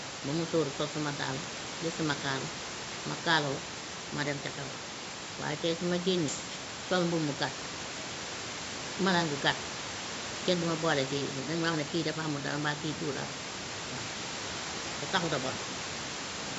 ma musóoru, sol suma dàll, jël sama kaala, ma kaalawu, ma dem ca xew ma. Waaye tey su ma génnee sol mbub mu gàtt, malaan bu gàtt kenn du ma boole si dañ ma wax ne kii dafa amut dara mbaa kii du dara waaw te taxut a bon waa.